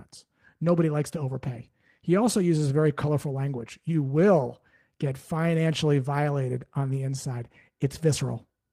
peanuts. Nobody likes to overpay. He also uses very colorful language. You will get financially violated on the inside. It's visceral.